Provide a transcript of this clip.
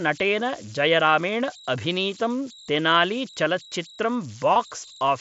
जयरामेण अभिनीतं तेनालीचलच्चित्रं बाक्स्